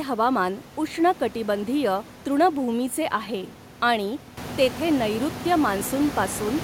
हवामान उष्णकटिबंधीय तृणभूमीचे आहे आणि तेथे नैऋत्य मान्सूनपासून